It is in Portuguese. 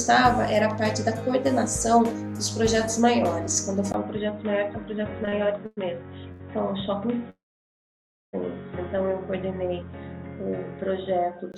gostava era a parte da coordenação dos projetos maiores. Quando eu falo projetos maiores, são projetos maiores mesmo. São shopping centers. Então eu coordenei o projeto